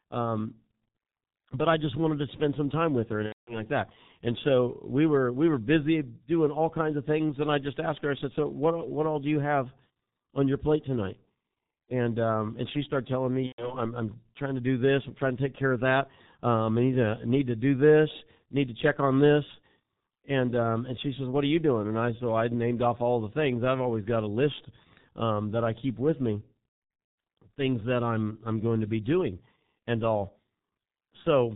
Um, but I just wanted to spend some time with her and like that. And so we were we were busy doing all kinds of things. And I just asked her. I said, "So what what all do you have on your plate tonight?" And um, and she started telling me, you I'm I'm trying to do this. I'm trying to take care of that. Um, I need to need to do this. Need to check on this. And um, and she says, "What are you doing?" And I so I named off all the things. I've always got a list um, that I keep with me, things that I'm I'm going to be doing, and all so